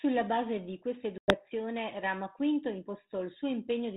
Sulla base di questa educazione, Rama V impostò il suo impegno di